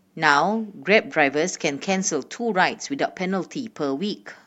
now Grab drivers can cancel two rides without penalty per week